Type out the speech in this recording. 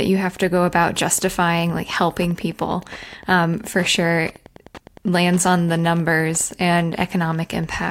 you have to go about justifying, like helping people um, for sure, lands on the numbers and economic impact.